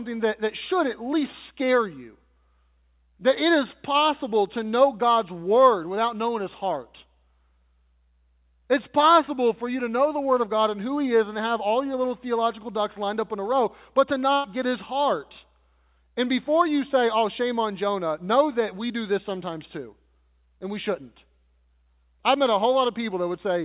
something that, that should at least scare you. That it is possible to know God's word without knowing his heart. It's possible for you to know the Word of God and who He is and have all your little theological ducks lined up in a row, but to not get His heart. And before you say, oh, shame on Jonah, know that we do this sometimes too, and we shouldn't. I've met a whole lot of people that would say,